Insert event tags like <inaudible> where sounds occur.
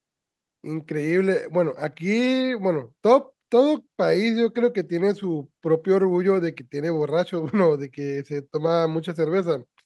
Increíble. Bueno, aquí, bueno, todo, todo país yo creo que tiene su propio orgullo de que tiene borracho <laughs> uno, de que se toma mucha cerveza.